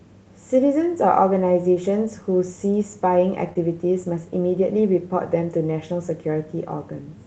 citizens or organisations who see spying activities must immediately report them to national security organs